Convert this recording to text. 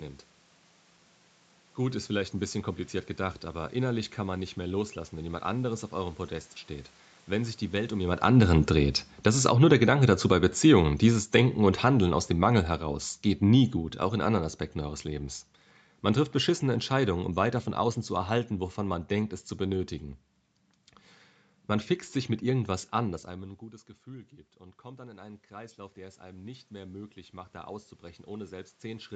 mitnimmt. Gut, ist vielleicht ein bisschen kompliziert gedacht, aber innerlich kann man nicht mehr loslassen, wenn jemand anderes auf eurem Podest steht, wenn sich die Welt um jemand anderen dreht. Das ist auch nur der Gedanke dazu bei Beziehungen. Dieses Denken und Handeln aus dem Mangel heraus geht nie gut, auch in anderen Aspekten eures Lebens. Man trifft beschissene Entscheidungen, um weiter von außen zu erhalten, wovon man denkt, es zu benötigen. Man fixt sich mit irgendwas an, das einem ein gutes Gefühl gibt und kommt dann in einen Kreislauf, der es einem nicht mehr möglich macht, da auszubrechen, ohne selbst zehn Schritte